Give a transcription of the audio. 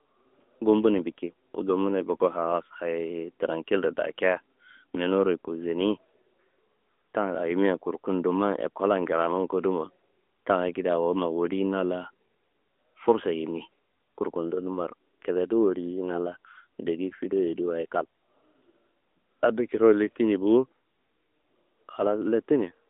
gumbuni biki, gumgbuni buku halas hayi trankillo daakia menu reposeni ta ayimia kurkudoma ekollan kranu kodumo ta akedi awonumma woliyina la fursa yimi kurkudonnummaro kiledu woliyina la dekiki fidowu yedi wayi kal. Ado kiriwo letini bo, halas letini